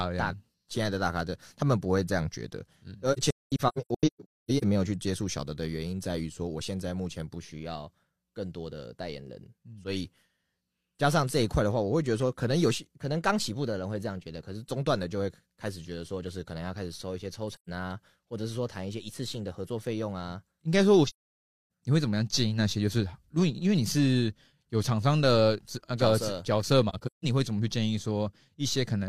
咖，亲爱的大咖的，他们不会这样觉得。而且一方面，我也我也没有去接触小的的原因在于说，我现在目前不需要更多的代言人，所以。加上这一块的话，我会觉得说，可能有些可能刚起步的人会这样觉得，可是中断的就会开始觉得说，就是可能要开始收一些抽啊，或者是说谈一些一次性的合作费用啊。应该说，我你会怎么样建议那些？就是，如果你因为你是有厂商的那个角色嘛，可是你会怎么去建议说，一些可能